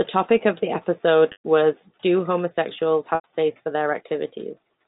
The topic of the episode was Do homosexuals have space for their activities?